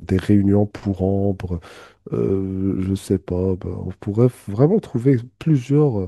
des réunions pour Ambre, euh, je sais pas, ben, on pourrait vraiment trouver plusieurs, euh,